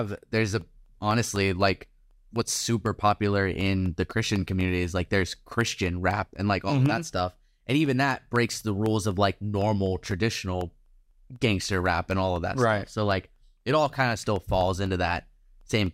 there's a, honestly, like what's super popular in the Christian community is like there's Christian rap and like all mm-hmm. that stuff. And even that breaks the rules of like normal traditional gangster rap and all of that right. Stuff. So like it all kind of still falls into that same